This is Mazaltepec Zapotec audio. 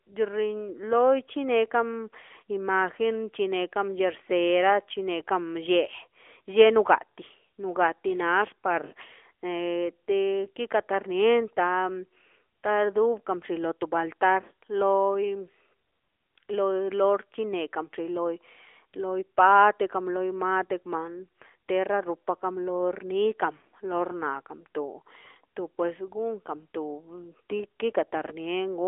lar txin chine kan imagen che nekan be bxse kam blle lleno gati nugati naxt par bete tigat tarmienta ta dukan bxi lot tub altar loi lor lor chine kan bxi loi loi patekan loi mate man terra nan tep ka loi rnikan lor nakan bto to pues gonka bdo te tikan te karnie